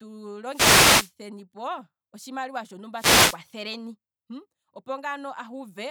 tu longekidhenipo otshimaliwa tshontumba tumu kwatheleni, opo ngaano uuve